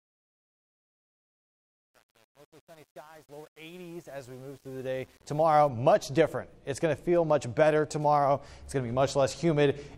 over the course of the evening to keep track of those. Mostly sunny skies, lower 80s as we move through the day. Tomorrow, much different. It's going to feel much better tomorrow. It's going to be much less humid.